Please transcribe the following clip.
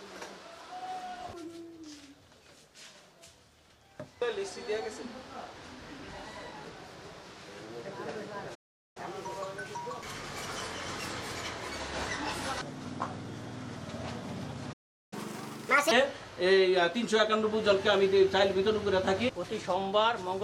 তিনশো একানব্বই জনকে আমি চাইল্ড বিতরণ করে থাকি প্রতি সোমবার